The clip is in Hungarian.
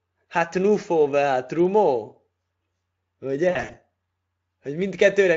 hát nufó, hát trumó. Ugye? Hogy mindkettőre